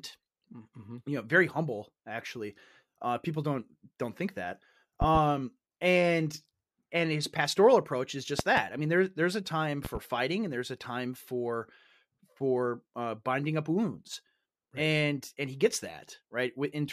Mm, mm-hmm. You know, very humble. Actually, uh, people don't don't think that. Um, and and his pastoral approach is just that. I mean, there's there's a time for fighting, and there's a time for for uh, binding up wounds right. and and he gets that right in